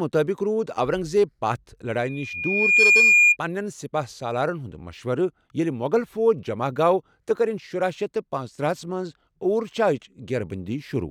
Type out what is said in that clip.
مطٲبق، روٗد اورنگزیب پتھ، لڑایہٕ نِش دوٗر، تہٕ روٚٹن پنٛنٮ۪ن سِپا ہ سالارن ہُنٛد مشورٕ ییٚلہ مۄغل فوج جمع گوٚو تہٕ کٔرٕن شراہ شتھ پانٛژ تٕرٛہس منٛز اورچھا ہٕچ گیرٕ بٔنٛدی شروع۔